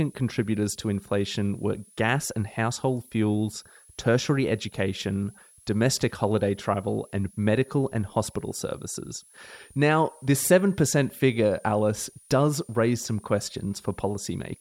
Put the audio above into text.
contributors to inflation were gas and household fuels, tertiary education, domestic holiday travel, and medical and hospital services. Now, this 7% figure, Alice, does raise some questions for policymakers.